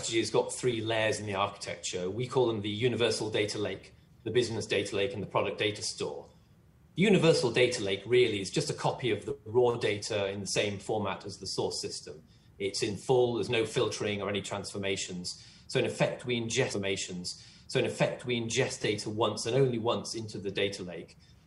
strategy has got three layers in the architecture. We call them the universal data lake, the business data lake, and the product data store. The universal data lake really is just a copy of the raw data in the same format as the source system. It's in full, there's no filtering or any transformations. So in effect, we ingest data once and only once into the data lake